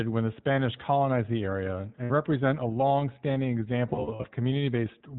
when the Spanish colonized the area and represent a long standing example of community based